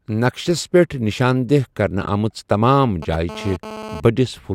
نَقشَس پٮ۪ٹھ نِشان دہ كرنہٕ آمٕژٕ تَمام جایہِ چِھ بٔڈِس فُل